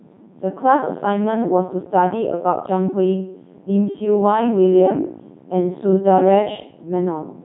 the class assignment was to study about Zhang Hui Lim Siew Wai William and Sundaresh Menon